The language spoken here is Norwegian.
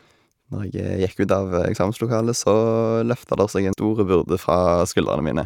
når jeg gikk ut av eksamenslokalet, så løfta der seg en stor byrde fra skuldrene mine.